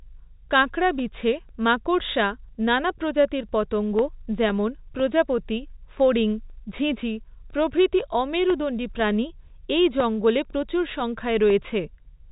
কাঁকড়াবিছে, মাকড়সা, নানা প্রজাতির পতঙ্গ, যেমন প্রজাপতি, ফড়িং, ঝিঁঝিঁ প্রভৃতি অমেরুদণ্ডী প্রাণী এই জঙ্গলে প্রচুর সংখ্যায় রয়েছে।